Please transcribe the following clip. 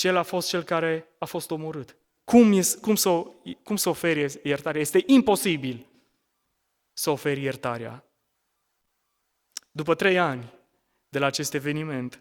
el a fost cel care a fost omorât? Cum, e, cum, să, cum să oferi iertarea? Este imposibil să oferi iertarea. După trei ani de la acest eveniment,